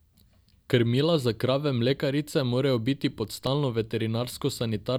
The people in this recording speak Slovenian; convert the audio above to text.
Krmila za krave mlekarice morajo biti pod stalno veterinarsko sanitarno